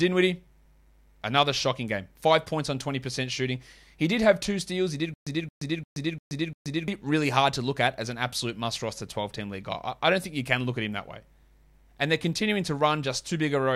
Dinwiddie, another shocking game. Five points on 20% shooting. He did have two steals, he did really hard to look at as an absolute must roster 12 team league guy. I don't think you can look at him that way. And they're continuing to run just too big a